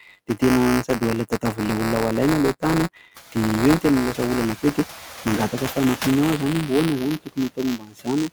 dia tena mbola tadiavin'ilay olona alaina ilay tany an dia eo no tena lasa olana be, dia mangataka fanampinao aho izany hoe ahoana izany no tokony hatao momba an'izany an,